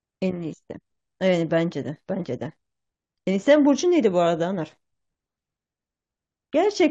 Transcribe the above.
En iyisi. Evet bence de. Bence de. E, sen Burcu neydi bu arada Anar?